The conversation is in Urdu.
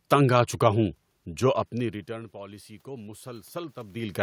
تنگ آ چکا ہوں جو اپنی ریٹرن پالیسی کو مسلسل تبدیل